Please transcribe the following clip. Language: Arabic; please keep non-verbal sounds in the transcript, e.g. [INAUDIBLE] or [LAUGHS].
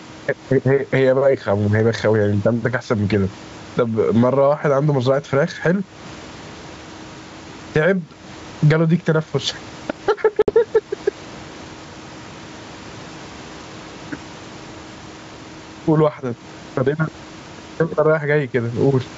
هي هي هي بايخه عموما هي بايخه قوي يعني انت عندك احسن من كده طب مره واحد عنده مزرعه فراخ حلو تعب جاله ديك تنفس [LAUGHS] قول واحده خلينا رايح جاي كده قول